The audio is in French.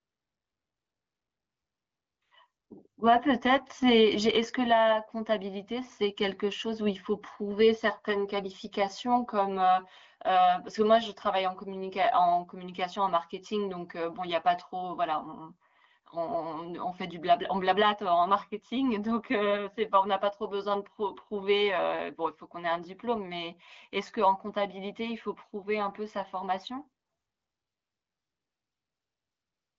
Ouais, peut-être. C'est, j'ai- est-ce que la comptabilité, c'est quelque chose où il faut prouver certaines qualifications comme euh, euh, parce que moi je travaille en communica- en communication, en marketing, donc euh, bon, il n'y a pas trop, voilà, on, on, on fait du blabla, on blablate en marketing, donc euh, c'est pas, on n'a pas trop besoin de pro- prouver. euh, bon, il faut qu'on ait un diplôme, mais est-ce que en comptabilité, il faut prouver un peu sa formation?